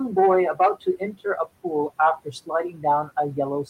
boy about to enter a pool after sliding down a yellow